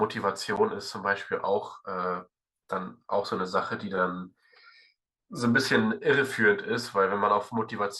Motivation ist zum Beispiel auch äh, dann auch so eine Sache, die dann so ein bisschen irreführend ist, weil wenn man auf Motivation